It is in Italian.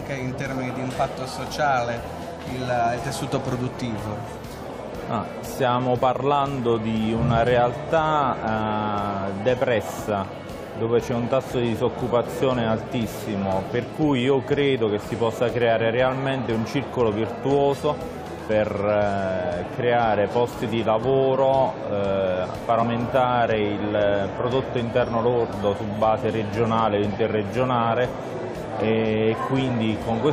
in termini di impatto sociale il, il tessuto produttivo? Ah, stiamo parlando di una realtà eh, depressa dove c'è un tasso di disoccupazione altissimo, per cui io credo che si possa creare realmente un circolo virtuoso per eh, creare posti di lavoro, eh, far aumentare il prodotto interno lordo su base regionale o interregionale e quindi con